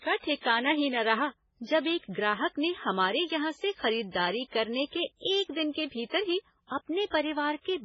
का ठिकाना ही न रहा जब एक ग्राहक ने हमारे यहाँ से ख़रीदारी करने के एक दिन के भीतर ही अपने परिवार के